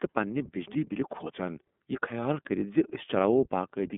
پننہ بجلی بل کھوژان، یہ خیال کرتھ ز أسۍ چلوو باقاعدگی